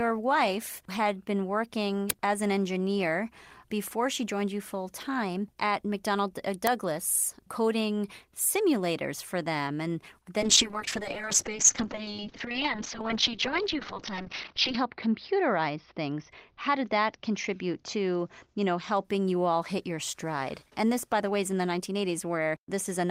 wife had been working as an engineer before she joined you full time at McDonnell uh, Douglas, coding simulators for them. And then she worked for the aerospace company 3M. So when she joined you full time, she helped computerize things. How did that contribute to, you know, helping you all hit your stride? And this, by the way, is in the 1980s where this is a